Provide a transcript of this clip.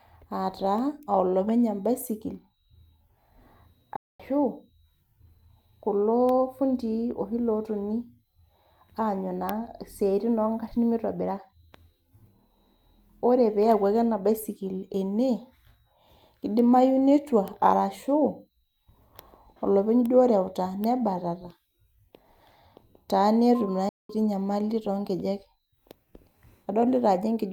aa taa oo lopeny em'baisikil arashu kulo fundii oshi lotoni aanyu naa siatin oo ingarrin meitobira ore peeyawuaki ena baisikil ene naa kedimayu netua arashu olopeny duo oreuta nebatata netum taa enkiti nyamali too ngejek adolita ajo enkeju